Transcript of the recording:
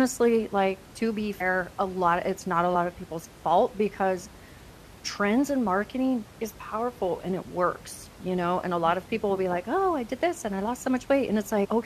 honestly like, to be fair, a lot, it's not a lot of people's fault because trends in marketing is powerful and it works, you know. And a lot of people will be like, oh, I did this and I lost so much weight. And it's like,